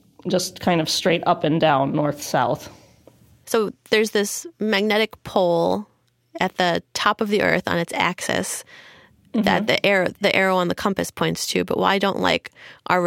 just kind of straight up and down, north south. So there's this magnetic pole at the top of the Earth on its axis mm-hmm. that the arrow the arrow on the compass points to. But why don't like our